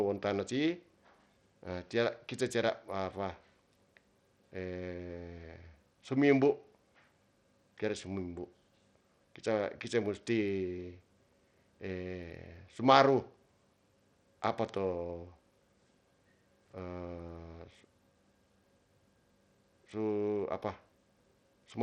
wawontana ti kite tera sumimbu, tera sumimbu kite musti sumaru apa to su apa,